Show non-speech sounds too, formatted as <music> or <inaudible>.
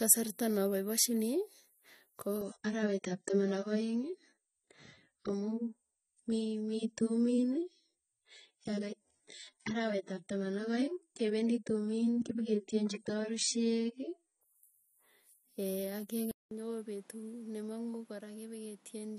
Kasarta napapaichinii, koo arawet ap taman ak aeng. Amuu mi mii tumiin yakait, arawet ap taman ak aeng kependi tumin, kipiketienchi tarusieki. <hesitation> akekany yawa petuu, nemang'uu kora kepeketienchi.